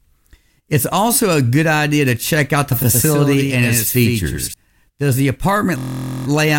It's also a good idea to check out the facility and its features. Does the apartment layout